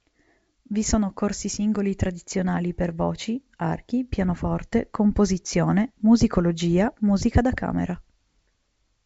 Vi sono corsi singoli tradizionali per voci, archi, pianoforte, composizione, musicologia, musica da camera.